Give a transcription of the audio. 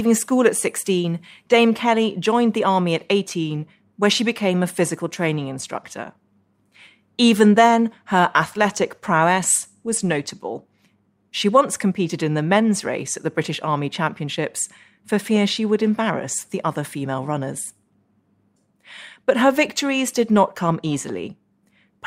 leaving school at 16, Dame Kelly joined the army at 18, where she became a physical training instructor. Even then, her athletic prowess was notable. She once competed in the men's race at the British Army Championships for fear she would embarrass the other female runners. But her victories did not come easily.